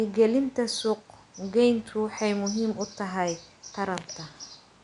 Wacyigelinta suuqgeyntu waxay muhiim u tahay taranta.